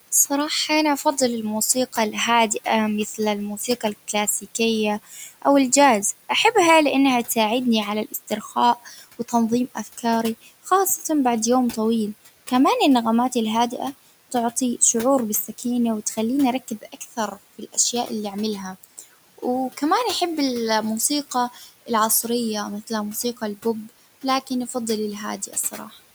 الصراحة أنا افضل الموسيقى الهادئة مثل الموسيقى الكلاسيكية أو الجاز، أحبها لإنها تساعدني على الإسترخاء وتنظيم أفكاري خاصة بعد يوم طويل، كمان النغمات الهادئة تعطي شعور بالسكينة وتخليني أركز أكثر في الأشياء اللي عملها، وكمان أحب ال-الموسيقى العصرية مثلا موسيقى البوب، لكن أفضل الهادئة الصراحة.